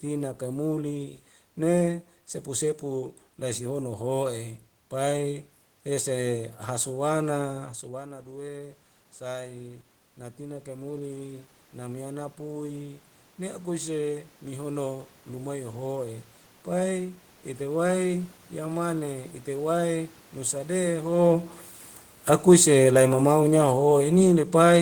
tina kaimuli ne sepu sepu laisihono ho'e pai lesele aha suana asuana duwe sai natina kaimuli namiana pui ne'kuese mihono lumai ohoe' pai itewai yamane itewai nusa deho akuise lae mau mau nyau ho ine depai